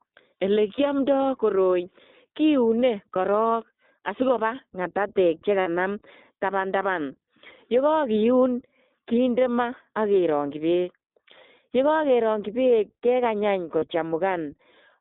Elekiomndo koroi kiune koroi asikoba ngatatek chekanam tabantaban, yekokiun kinde maa akerong'yi beek, yekokerong'yi beek kekany any kochumukan